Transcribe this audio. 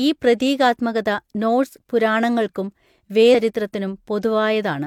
ഈ പ്രതീകാത്മകത നോർസ് പുരാണങ്ങൾക്കും വേദചരിത്രത്തിനും പൊതുവായതാണ്.